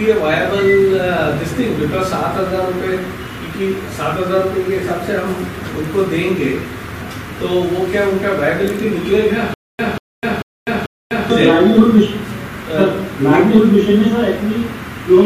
be a viable uh, this thing? Because सात हज़ार रुपये की सात हज़ार रुपये के हिसाब से हम उनको देंगे तो वो क्या उनका वायबिलिटी निकलेगा चीज़ है लाइवलीहुड मिशन uh, में सर एक्चुअली जो हम